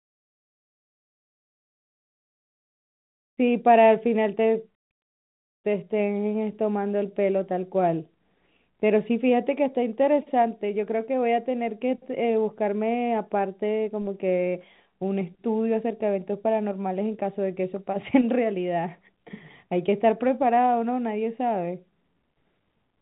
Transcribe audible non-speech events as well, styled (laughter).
Sí, para al final te, te estén es, tomando el pelo tal cual. Pero sí, fíjate que está interesante. Yo creo que voy a tener que eh, buscarme aparte como que un estudio acerca de eventos paranormales en caso de que eso (laughs) pase en realidad. Hay que estar preparado, ¿no? Nadie sabe.